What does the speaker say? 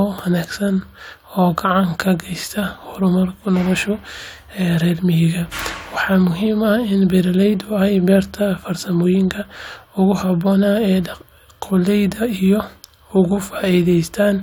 wanaagsan oo gacan ka geysta horumarinta nolosha reer miyiga. Waxaa muhiim ah in beeralaydu ay bartaan farsamooyinka ugu habboon ee dhaqashada qoolleyda si ay uga faa’iidaystaan